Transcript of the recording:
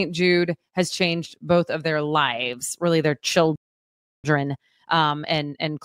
Jude has changed both of their lives, really their children, um, and and